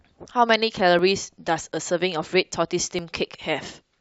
how many calories does a serving of red tortoise steamed cake have